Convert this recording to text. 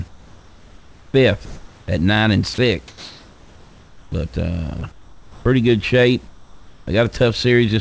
fifth at 9 and 6. But uh, pretty good shape. They got a tough series this